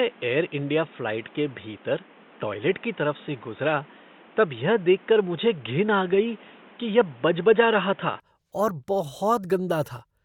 Air India flight के भीतर toilet की तरफ से गुज़रा तब यह देख कर मुझे घिन आ गई कि यह बजबजा रहा था और बहुत गंदा था।